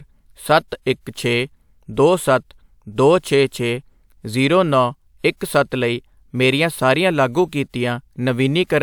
ਸੱਤ ਇੱਕ ਛੇ ਦੋ ਸੱਤ ਦੋ ਛੇ ਛੇ ਜ਼ੀਰੋ ਨੌਂ ਇੱਕ ਸੱਤ ਲਈ ਮੇਰੀਆਂ ਸਾਰੀਆਂ ਲਾਗੂ ਕੀਤੀਆਂ ਨਵੀਨੀਕਰਨ